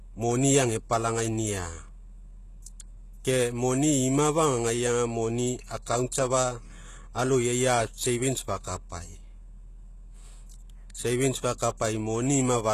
moni agepalagainia. Ke moni ima fagagai aga moni account safa aloiai ia savings fakapai, savings fakapai moni ima